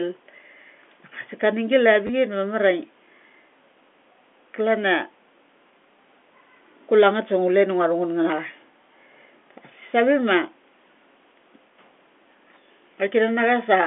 gil. Da kasik a ning gil ava bi chai da mar a ngi klan a kule ngeth sa chule sa ngua sa ve ma ngua thik kanana chasa